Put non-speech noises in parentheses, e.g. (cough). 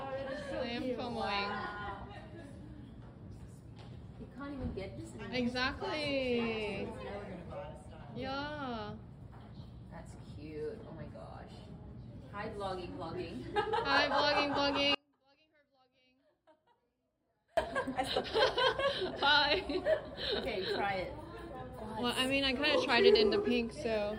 cute. (laughs) Oh really am Wow. You can't even get this anymore. Exactly. Yeah. That's cute. Oh my gosh. Hi, vlogging, vlogging. Hi, vlogging, vlogging. (laughs) Hi. Okay, try it. well, I mean, I kind of tried it in the pink, so.